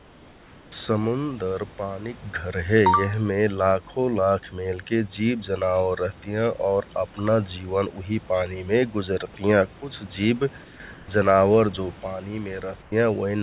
समुन्दर पानिक घर हे यहमे लाखौं लाख मेलके जिव जनावर रहतियाँ । आउर अपना जिवन उहि पानिमे गुजरतियाँ । कुछ जिब, जनावर जो पानिमे रहतियाँ ओइन